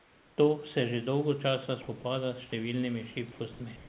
To se že dolgo časa spopada s številnimi šibkostmi.